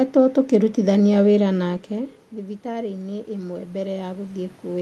tũkĩrutithania wĩra nake thibitarĩ-inĩ ĩmwe mbere ya gũthiĩ Kuwait.